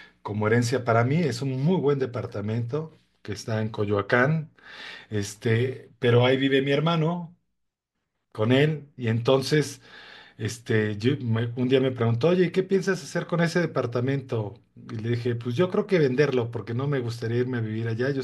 como herencia para mí, es un muy buen departamento que está en Coyoacán, este, pero ahí vive mi hermano con él y entonces, este, yo- me- un día me preguntó, oye, ¿qué piensas hacer con ese departamento? Y le dije, pues yo creo que venderlo porque no me gustaría irme a vivir allá, yo